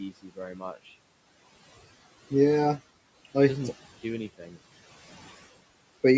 very much. Yeah. I... It doesn't do anything but you